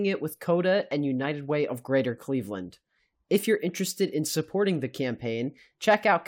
It with Kota and United Way of Greater Cleveland. If you're interested in supporting the campaign, check out